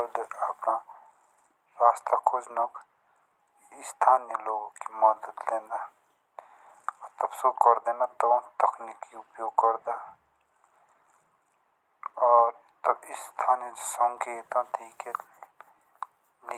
पहले अपना रास्ता खोजणोक स्थानीय लोगों की मदद लेंदा। तब सो कर देना तब आउं तकनीकी उपयोग करदा। और तब स्थानीय संकेत हो तैके